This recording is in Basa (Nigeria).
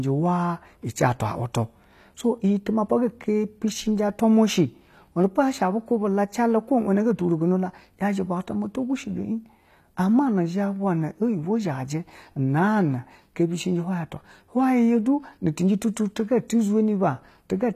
wa ɛci atwa wutu so iyi timapa ga, ke pishieyi atwa mwaeshe iwenepo yashi abu kwubi la kwo ɛwana ga ti wurigono la ɛyaji ibauta ma to goshigo un ama izhagu na oyibwo zhaje nana kepishinji hwayi atwa hwayi ya tu ni cenji tutu ga ati zhiba tiga